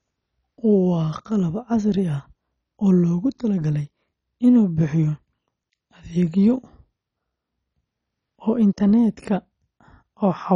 waa qalab casri ah oo loogu talagalay inuu bixiyo adeeg internet oo